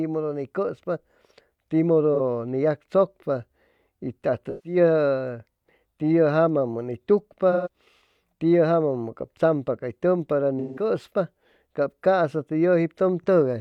ti mudu ni cuspa ti mudu ni yactsucpa tiu jamamunitucpa tiu jama cab tsampa cay tum para que cuspa cab casa te yuji tum tugay